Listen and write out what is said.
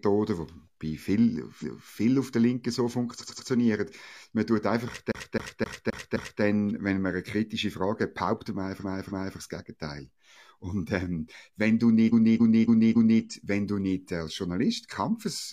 die bei viel, viel auf der Linken so funktioniert. Man tut einfach dann, wenn man eine kritische Frage hat, behauptet man einfach das Gegenteil. Und ähm, wenn du nicht, wenn du nicht als äh, Journalist kampfeslustig